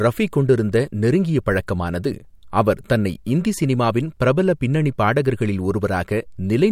ரஃபி கொண்டிருந்த நெருங்கிய பழக்கமானது அவர் தன்னை இந்தி சினிமாவின் பிரபல பின்னணி பாடகர்களில் ஒருவராக